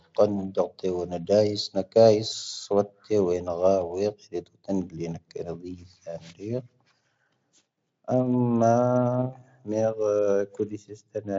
ⵡⴰⵜⴰⵉⵙ ⵏⴰⵜⴰⵉⵙ ⵉⵙⵡⴰⵜⵜⴻ ⴰⵡ ⵉⵏ ⴳⴰⵙⵉ ⴰⵎⵎⴰ ⴽⵉⵍⵉⵙ ⵜⴰⵏ